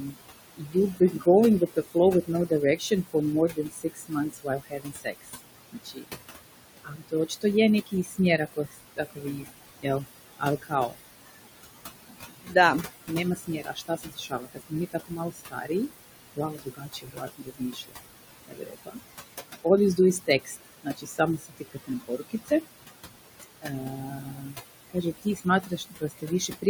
you've been going with the flow with no direction for more than six months while having sex. Znači, ali to očito je neki smjer ako, ako vi, jel, ali kao... Da. Nema smjera. Šta se dešava? Kad smo mi tako malo stariji, glava drugačije vjerojatno razmišlja, ja bih rekla. All you do is text. Znači, samo se tipkate na porukice Kaže, ti smatraš da ste više